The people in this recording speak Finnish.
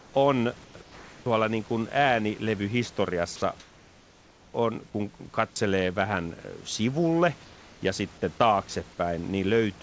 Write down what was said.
on tuolla niin kuin äänilevyhistoriassa, on, kun katselee vähän sivulle ja sitten taaksepäin, niin löytyy